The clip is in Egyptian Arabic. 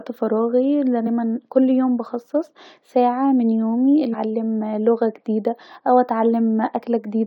فراغي الي انا دايما كل يوم بخصص ساعه من يومي أن اتعلم لغه جديده او اتعلم مهنه جديدة